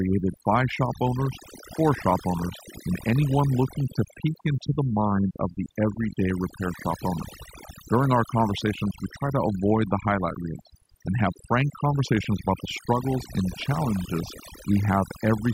created by shop owners for shop owners and anyone looking to peek into the mind of the everyday repair shop owner. During our conversations, we try to avoid the highlight reels and have frank conversations about the struggles and challenges we have every